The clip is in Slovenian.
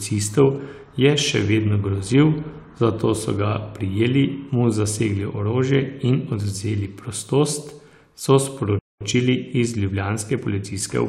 policistov je še vedno grozil, zato so ga prijeli, mu zasegli orožje in odvzeli prostost, so sporočili iz ljubljanske policijske